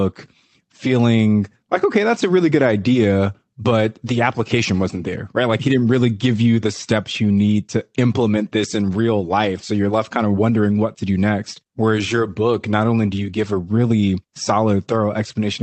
book feeling like, okay, that's a really good idea, but the application wasn't there, right? Like he didn't really give you the steps you need to implement this in real life. So you're left kind of wondering what to do next. Whereas your book, not only do you give a really solid, thorough explanation